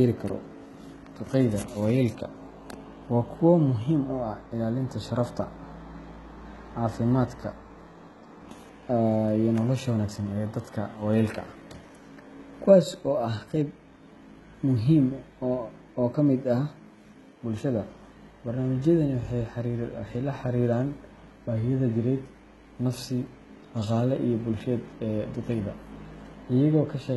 karo duqeyda Wayelka Waa Kuwo muhiim uu ah ilaalinta sharafta cafimadka iyo nolasha wanagsan dadka wayeelka kuwas oo Ah Qeyb Muhim oo kamid ah bulshada barnamijyadan wxey la xariiran bahiyada jireed nafsi daqaale ee bulshada ee duqeyda iyago ka